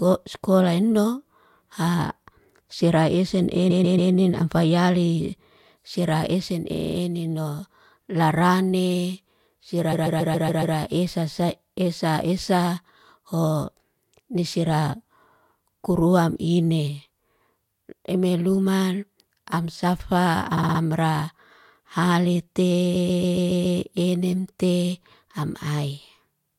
Koh sko'la yeno, ha'a sera esen enen am fayale, sera esen enin no. Larane sera esa sa esa esa ho. Ni sira kuruam ine, eme luman am safa, am ra hale te enen te am ai.